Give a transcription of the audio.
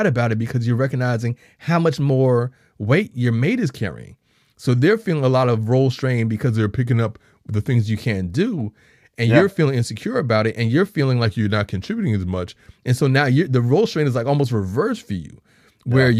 about it because you're recognizing how much more weight your mate is carrying. So they're feeling a lot of role strain because they're picking up the things you can't do. And yeah. you're feeling insecure about it, and you're feeling like you're not contributing as much, and so now the role strain is like almost reversed for you, where yeah.